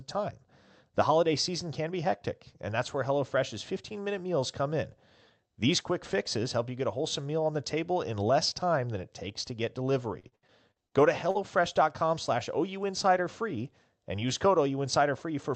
of time. The holiday season can be hectic, and that's where HelloFresh's 15 minute meals come in. These quick fixes help you get a wholesome meal on the table in less time than it takes to get delivery. Go to HelloFresh.com slash OUInsider free and use code ouinsiderfree free for